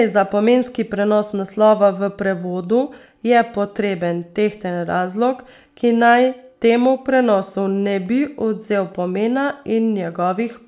za pomenski prenos naslova v prevodu je potreben tehten razlog, ki naj temu prenosu ne bi odvzel pomena in njegovih